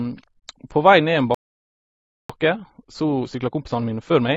På vei ned en bakke så sykla kompisene mine før meg,